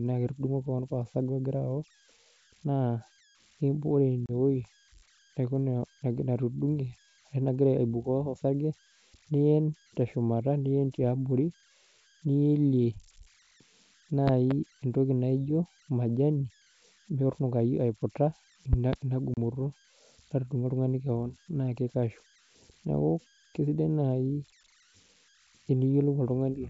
tenaa ketudungo kewon paa osarge okira ao, naa wore inewoji, arashu inakeju natudungie, ashu nakira aibukoo osarge. Nien teshumata nien tiabori, nielie nai entoki naijo majani metunukayu aiputa inia gumoto, latudungo oltungani kewon, naa kikashu. Neeku kesidai nai teniyielou